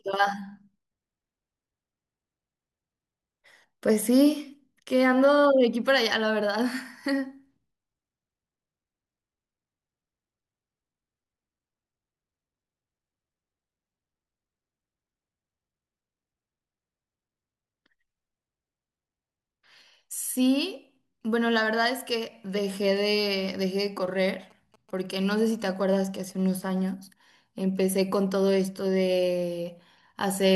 te va? Pues sí, que ando de aquí para allá, la verdad. Sí, bueno, la verdad es que dejé de, dejé de correr, porque no sé si te acuerdas que hace unos años empecé con todo esto de